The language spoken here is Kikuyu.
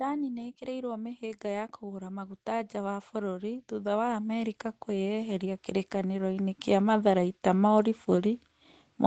irani nĩ ĩkĩrĩirwo mĩhĩnga ya kũgũra maguta nja wa bũrũri thutha wa amerika kweyeheria kĩrĩkanĩroinĩ kĩa matharaita ma uribũri